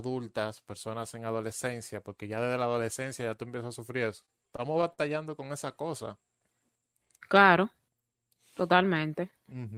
adultas, personas en adolescencia, porque ya desde la adolescencia ya tú empiezas a sufrir eso, estamos batallando con esa cosa. Claro, totalmente.